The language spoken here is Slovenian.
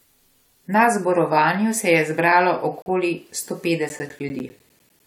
Na zborovanju se je zbralo okoli stopetdeset ljudi.